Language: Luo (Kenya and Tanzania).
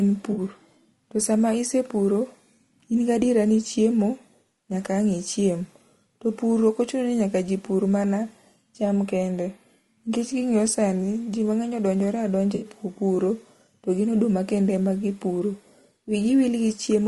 en pur. To sama isepuro in gi adiera ni chiemo nyaka ang' ichiem. To pur ok ochuno ni ji nyaka pur mana cham kende nikech ka ing'iyo sani ji mang'eny odonjore adonja puro to gin oduma kende ema gipuro. Wi gi wil gichiemo